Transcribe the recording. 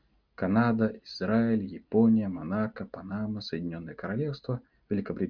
Канада, Израиль, Япония, Монако, Панама, Соединенное Королевство Великобритании